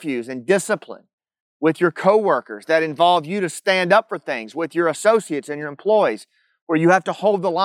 and discipline, with your coworkers that involve you to stand up for things, with your associates and your employees, where you have to hold the